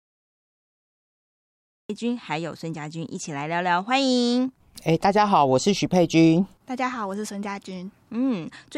深君，还有孙家军一起来聊聊。欢迎，哎，大家好，我是徐佩君。大家好，我是孙家军。嗯，最